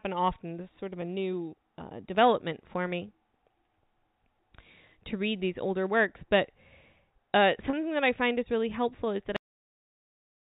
often. This is sort of a new uh, development for me to read these older works. But uh, something that I find is really helpful is that